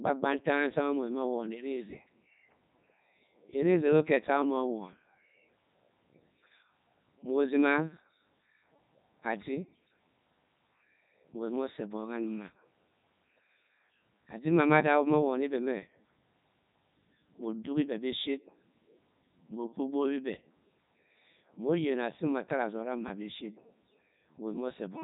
mgba mgba ntan sah mono sima owon erezi erezi ewop khe cha mono won mosima ajii mosima osi etongha ndoma ajii momo mboma mada woni beh meh, moh dughi beh bishit. mokwo gbobhi beh, moh yena asi mbo tara atora mbo bishit mozima osi ebongha